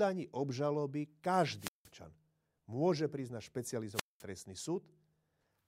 podaní obžaloby každý občan môže priznať špecializovaný trestný súd,